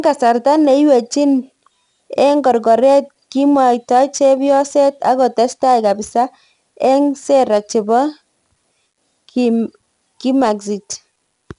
kasarta neywech ik korgorret kimwaita chepyoset ak kotestai kapsa ik sera chebo kimaxit.